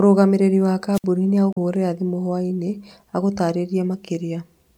Mũrũgamĩrĩrĩri wa kambuni nĩ egũkũhũrĩra thimũ hwaĩ-inĩ agũtaarĩrie makĩria